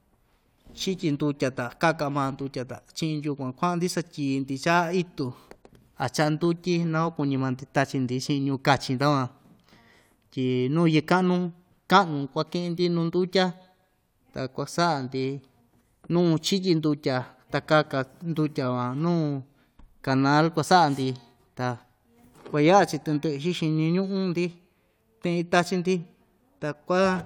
chityi ndutya ta kaka maa ndutya ta chi'in yukuan kua'an‑ndi satyii‑ndi cha'a itu a cha'a ndutyi naku kuñi maa‑ndi tachi‑ndi chi'in ñu'un kachin takuan tyi nuu yɨ'ɨ ka'nu ka'nu kuaki'in‑ndi nu ndutya ta kuasa'a‑ndi nuu chityi ndutya ta kaka ndutya van nuu kanal kuasa'a‑ndi ta kuaya'a‑chi tɨndɨ'ɨ xi xiñi ñu'u‑ndi ten itachi‑ndi ta kua